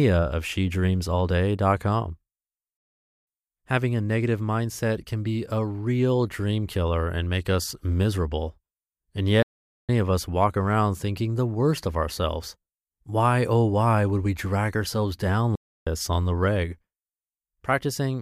of SheDreamsAllDay.com. Having a negative mindset can be a real dream killer and make us miserable. And yet, many of us walk around thinking the worst of ourselves. Why, oh, why would we drag ourselves down this on the reg? Practicing